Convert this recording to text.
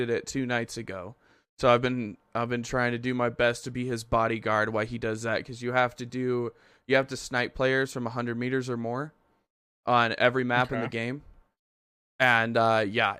it two nights ago. So I've been I've been trying to do my best to be his bodyguard while he does that because you have to do you have to snipe players from 100 meters or more on every map okay. in the game, and uh, yeah,